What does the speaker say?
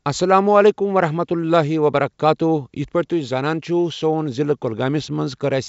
اسلامُ علیکم ورحمتہ اللّہِ وبرکاتُہُ یِتھ پأٹھۍ تُہۍ زانان چھُو سون ضعلہٕ کۄلگأمِس منٛز کٔر